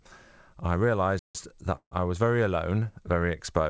I realised that I was very alone, very exposed,